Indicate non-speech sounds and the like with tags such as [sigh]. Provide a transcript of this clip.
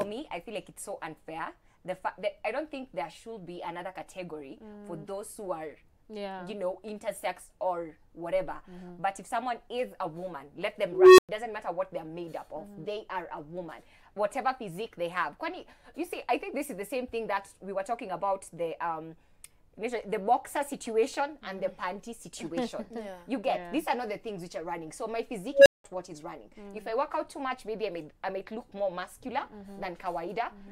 me, I feel like it's so unfair the fact that I don't think there should be another category mm. for those who are yeah. you know, intersex or whatever. Mm-hmm. But if someone is a woman, let them doesn't matter what they're made up of. Mm-hmm. They are a woman, whatever physique they have. Kwani, you see, I think this is the same thing that we were talking about the um, the boxer situation and the panty situation. [laughs] yeah. You get yeah. these are not the things which are running. So my physique not what is running. Mm. If I work out too much, maybe I may I might look more muscular mm -hmm. than kawaida mm